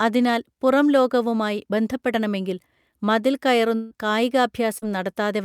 അതിനാൽ പുറംലോകവുമായി ബന്ധപ്പെടണമെങ്കിൽ മതിൽ കയറുന്ന കായികാഭ്യാസം നടത്താതെ